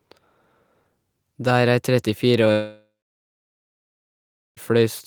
Der er 34-åringens Keller-Fløystad